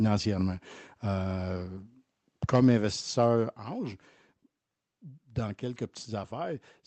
financièrement. Euh, comme investisseur ange, dans quelques petites affaires,